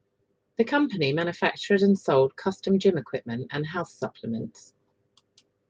The company manufactured and sold custom gym equipment and health supplements.